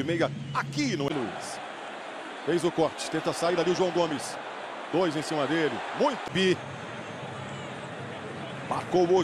8h30, aqui no Luiz. Fez o corte, tenta sair ali o João Gomes. Dois em cima dele, muito bi. Marcou hoje